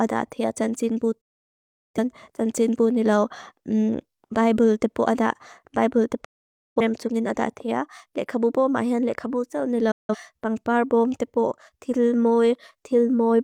adatea tansin budi, tuan tansin budi lau baibulda po tungin adatea, lekabudbo mahen lekabudzo ni lau, pangpar bom tepo tilmoe, tilmoe